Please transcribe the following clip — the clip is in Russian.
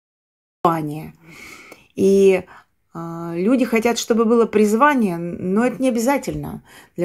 призвание. И а, люди хотят, чтобы было призвание, но это не обязательно для